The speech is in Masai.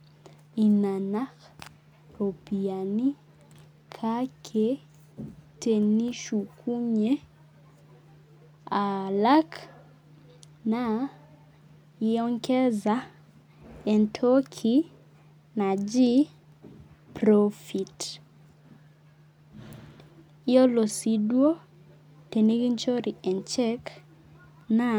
inona ropiyani kake tenishukunye alak na iomgeza entoki naji profit iyolo siduo tenikinchori e check na